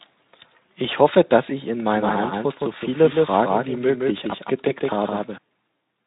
Ich hoffe, dass ich in meiner Antwort so viele Fragen wie möglich abgedeckt habe.